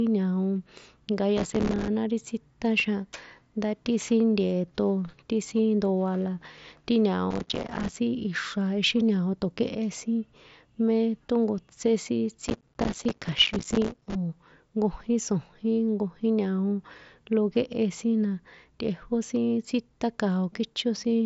ña̱o nkaya semana ri tsíṭán xjan ndá ti sin nteṭo ti sin ndoa la, ti ña̱o chꞌeha sin ixra̱ íxi ña̱o ṭo̱kꞌéhe sin mé ṭónkotsé sin tspiṭán sin kja̱xin sin, o̱ nkojín so̱jín nkojín ña̱o loguehe sin na, tꞌejó sin tsjíṭákao kíchó sin